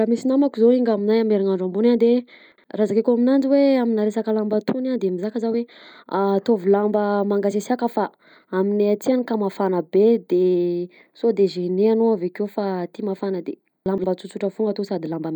misy namako zao enga aminah amin'ny herinandro ambony a de raha zakaiko aminanjy hoe amina resaka lamba tony a de mizaka zah hoe ataovy lamba mangasisiaka fa aminay aty hany ka mafana be de sode gene anao avakeo fa aty mafana de lamba tsotsotra foagna atao sady lamba